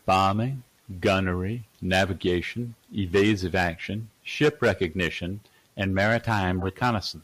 bombing, gunnery, navigation, evasive action, ship recognition and maritime reconnaissance.